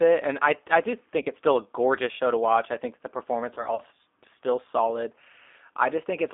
it? And I I do think it's still a gorgeous show to watch. I think the performances are all s- still solid. I just think it's